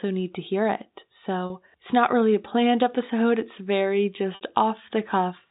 need to hear it. So it's not really a planned episode. It's very just off the cuff,